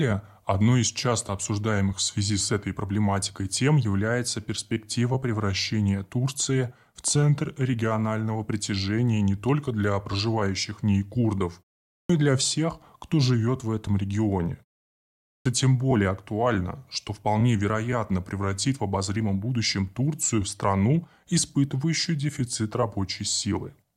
Одной из часто обсуждаемых в связи с этой проблематикой тем является перспектива превращения Турции в центр регионального притяжения не только для проживающих в ней курдов, и для всех, кто живет в этом регионе. Это тем более актуально, что вполне вероятно превратит в обозримом будущем Турцию в страну, испытывающую дефицит рабочей силы.